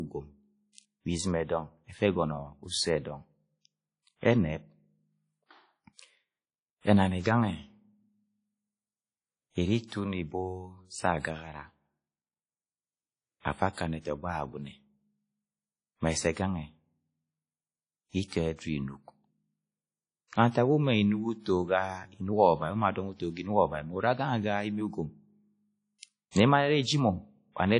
ugom, wa Izɨm ẹdọng ẹfẹ ẹgọnọ uso ẹdọng ẹnẹp ẹnani gange iri itọ unu ibo se agagara afa akana ẹtọgbọ Agwagune ma esẹ gangẹ ito ẹdudu Inuk, ga ntak wu uma Inuk uto ga inuk wu ma dọng uto ga Inuk ọvavai mu urre gange ga Imi ugom nẹ mann arre eji mo wa ne